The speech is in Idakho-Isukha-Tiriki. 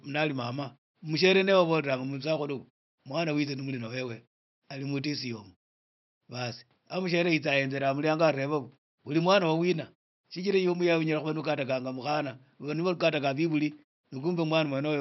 nali mama, mushiere ni wo ubola musakhulu mwana witsi na mulina webe ali mudisi omu aah mushiere yitsa ahenzera ha muliango arheba uli mwana wa wina shijira iywe unyla kuba ni ugadanga mukhana iwe ni ukhadaga mwibuli na khumbe mkhana uyu